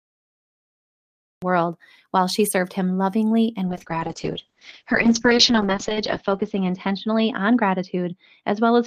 world while she served him lovingly and with gratitude. Her inspirational message of focusing intentionally on gratitude, as well as